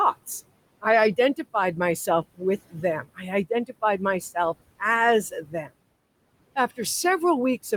thoughts. I identified myself with them. I identified myself as them. After several weeks